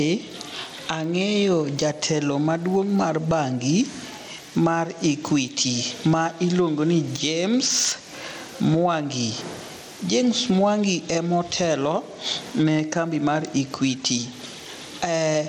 ang'eyo jatelo maduong' mar bangi mar Equity ma iluongo ni James Mwangi. James Mwangi emotelo ne kambi mar Equity.